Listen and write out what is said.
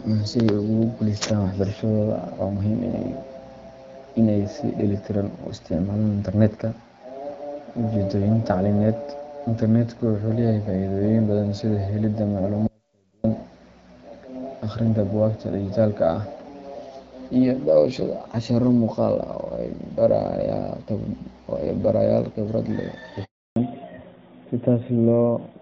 si ay ugu guuleystaan waxbarashadooda, waa muhiim in ay si dheellitiran u isticmaalaan internetka ujeeddooyin tacliimeed. Internetku wuxuu leeyahay faa’iidooyin badan sida helidda macluumaad duwan, akhrinta buugaagta dijitaalka ah, iyo daawashada casharro muuqaal ah oo ay barayaal khibrad leh bixinayaan. Si taas loo